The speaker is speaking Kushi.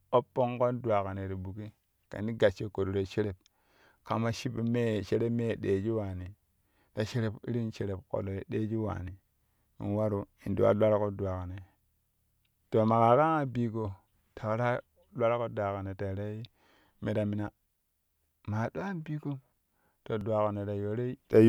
opponken dwakunoi ti ɓuki kɛnti gassho ƙoɗɗiro shereb kama shiɓo me shereɓ mee deeju waani ta shereb irim shereb ƙolo ye deeju waani in waru in ti wa iwarƙo dwakunoi to maka ka an bigo ta wara iwarƙo dwakuno terei me ta mina maa ɗou an bigom to dwakunoi ta yoro ta